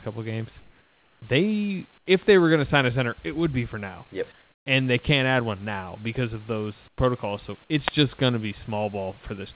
couple games. They, if they were going to sign a center, it would be for now. Yep and they can't add one now because of those protocols. So it's just going to be small ball for this